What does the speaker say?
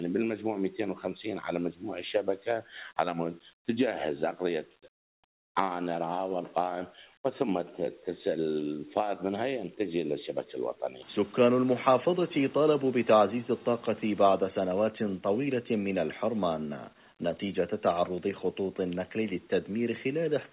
بالمجموع 250 على مجموع الشبكه على مود تجهز اقضيه عن رعاوى القائم وثم الفائض منها ان الى الشبكه الوطنيه. سكان المحافظه طالبوا بتعزيز الطاقه بعد سنوات طويله من الحرمان نتيجه تعرض خطوط النقل للتدمير خلال